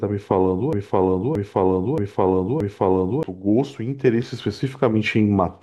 está me falando, gosto e interesse especificamente em